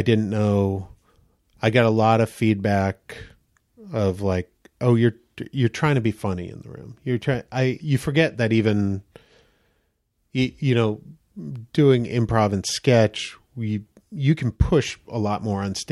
didn't know I got a lot of feedback of like, "Oh, you're you're trying to be funny in the room. You're trying I you forget that even you know, doing improv and sketch, we you can push a lot more on